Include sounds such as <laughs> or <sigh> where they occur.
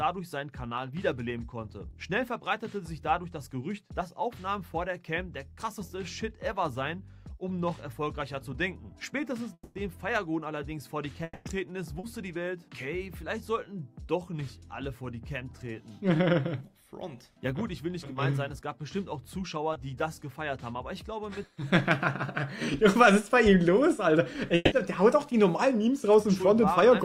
dadurch seinen Kanal wiederbeleben konnte. Schnell verbreitete sich dadurch das Gerücht, dass Aufnahmen vor der Cam der krasseste Shit ever seien um noch erfolgreicher zu denken. Spätestens nachdem Firegoon allerdings vor die Cam getreten ist, wusste die Welt, okay, vielleicht sollten doch nicht alle vor die Cam treten. <laughs> Front. Ja gut, ich will nicht gemein sein, es gab bestimmt auch Zuschauer, die das gefeiert haben, aber ich glaube mit... <laughs> Was ist bei ihm los, Alter? Ey, mittlerweile, der haut auch die normalen Memes raus und frontet Firegoden,